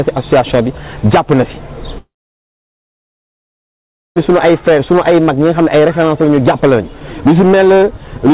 ci association bi japp na ci suñu ay frères suñu ay mag ñi nga xam ay référence la ñu jàppale nañu lu ci mel lu